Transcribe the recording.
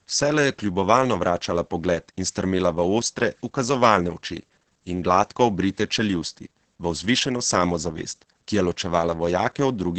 Vselej je kljubovalno vračala pogled in strmela v ostre, ukazovalne oči in gladko obrite čeljusti, v vzvišeno samozavest, ki je ločevala vojake od drugih